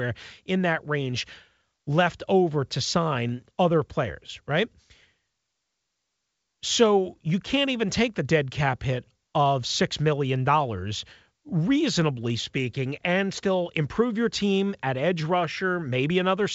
in that range left over to sign other players, right? So you can't even take the dead cap hit of six million dollars reasonably speaking, and still improve your team at edge rusher, maybe another